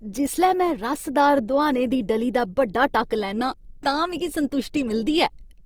जिसलै में रसदार दोहाने दी डली दा बड्डा टक्क लैन्ना आं तां मिगी संतुश्टी मिलदी ऐ।